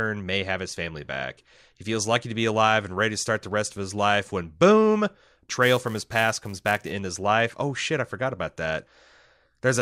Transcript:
return may have his family back. He feels lucky to be alive and ready to start the rest of his life when boom, betrayal from his past comes back to end his life. Oh shit, I forgot about that. There's a